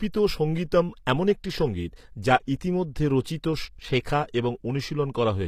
সঙ্গীতম এমন একটি সঙ্গীত, যা ইতিমধ্যে রচিত, শেখা এবং অনুশীলন করা